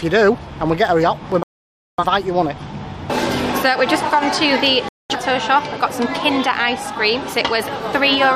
you do, and we get a yacht, we invite you on it. So we've just gone to the gelato shop. I got some Kinder ice creams. It was €3.50